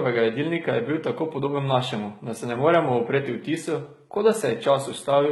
njihovega jedilnika je bil tako podoben našemu, da se ne moremo upreti vtisu, kot da se je čas ustavil